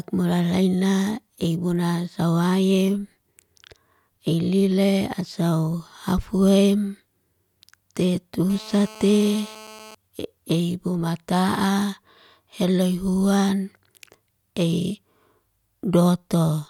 mulalaina ebuna sawayim, ililei asau hafueim, tetusate eibumataa, heloi huan ei doto.